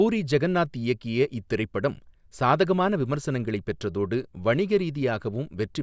பூரி ஜெகந்நாத் இயக்கிய இத்திரைப்படம் சாதகமான விமர்சனங்களைப் பெற்றதோடு, வணிக ரீதியாகவும் வெற்றி